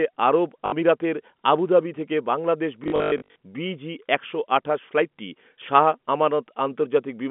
আরব আমিরাতের আবুধাবি থেকে বাংলাদেশ বিমানের বিজি একশো আঠাশ ফ্লাইটটি শাহ আমানত আন্তর্জাতিক